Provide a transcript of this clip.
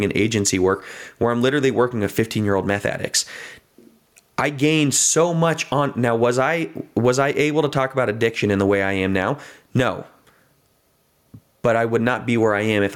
in agency work where I'm literally working with 15-year-old meth addicts. I gained so much on now was I was I able to talk about addiction in the way I am now? No but I would not be where I am if